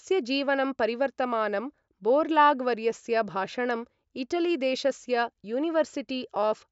तस्य जीवनं परिवर्तमानं बोर्लाग् वर्यस्य भाषणं इटलि देशस्य यूनिवर्सिटि आऴ्